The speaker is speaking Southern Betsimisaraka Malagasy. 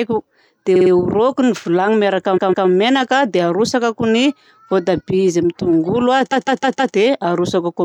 Dia orohako ny vilany miaraka amin'ny menaka. Dia harotsakako ny voatabia izy amin'ny tongolo. Dia harotsakako akao